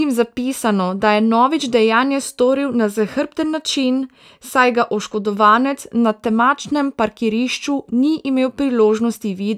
zapisano, da je Novič dejanje storil na zahrbten način, saj ga oškodovanec na temačnem parkirišču ni imel priložnosti